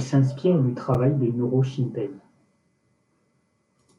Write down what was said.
s'inspire du travail de Noro Shinpei.